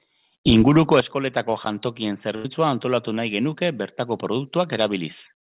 Inguruko eskoletako jantokien zerbitzua antolatu nahi genuke bertako produktuak erabiliz.